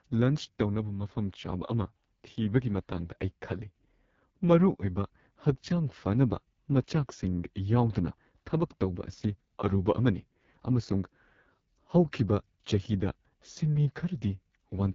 Lunch ꯇꯧꯅꯕ ꯃꯐꯝ ꯆꯥꯕ ꯑꯃ ꯊꯤꯕꯒꯤ ꯃꯇꯥꯡꯗ ꯑꯩ ꯈꯜꯂꯤ ꯫ ꯃꯔꯨ ꯑꯣꯏꯕ ꯍꯛꯆꯥꯡ ꯐꯅꯕ ꯃꯆꯥꯛꯁꯤꯡ ꯌꯥꯎꯗꯅ ꯊꯕꯛ ꯇꯧꯕ ꯑꯁꯤ ꯑꯔꯨꯕ ꯑꯃꯅꯤ, ꯑꯃꯁꯨꯡ ꯍꯧꯈꯤꯕ ꯆꯍꯤꯗ ꯁꯤꯟꯃꯤ ꯈꯔꯗꯤ